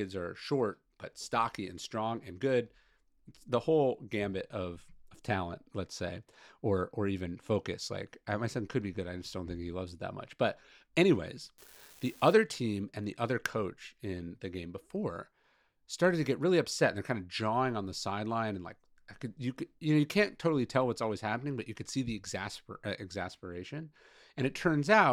kids are short but stocky and strong and good the whole gambit of of talent, let's say, or or even focus. Like uh, my son could be good. I just don't think he loves it that much. But anyways, the other team and the other coach in the game before started to get really upset and they're kind of jawing on the sideline and like could, you could, you know you can't totally tell what's always happening but you could see the exasper, uh, exasperation and it turns out